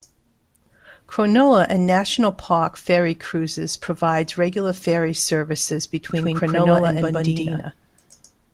Cronulla and National Park Ferry Cruises provides regular ferry services between Cronulla and Bundeena.